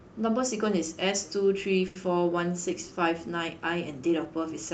number sequence is S two three four one six five nine I and date of birth is